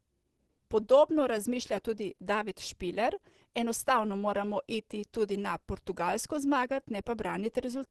Podobno razmišlja tudi David Špiler: 'Enostavno moramo iti tudi na Portugalsko zmagat, ne pa branit